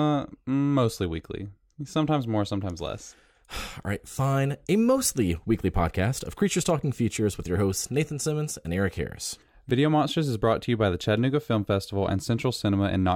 uh, mostly weekly. Sometimes more, sometimes less. All right, fine. A mostly weekly podcast of Creatures Talking Features with your hosts Nathan Simmons and Eric Harris. Video Monsters is brought to you by the Chattanooga Film Festival and Central Cinema in